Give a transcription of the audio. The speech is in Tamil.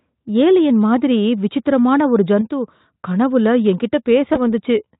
ஏலியன் மாதிரி விசித்திரமான ஒரு ஜந்து, கனவுல என்கிட்ட பேச வந்துச்சு...